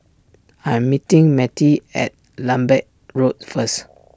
I am meeting Mettie at Lambeth Walk first